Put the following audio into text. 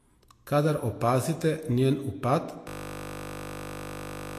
Kadar opazite njen upad,